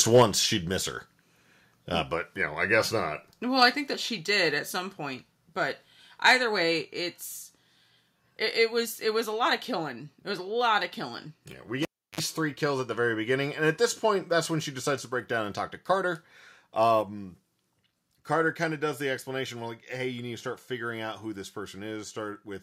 once she'd miss her. Uh, but you know, I guess not. Well, I think that she did at some point, but either way, it's it, it was it was a lot of killing. It was a lot of killing. Yeah, we least three kills at the very beginning, and at this point, that's when she decides to break down and talk to Carter. Um, Carter kind of does the explanation, where like, hey, you need to start figuring out who this person is. Start with